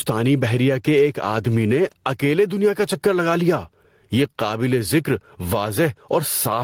ہندوستانی بحریہ کے ایک آدمی نے اکیلے دنیا کا چکر لگا لیا۔ یہ قابل ذکر، واضح اور صاف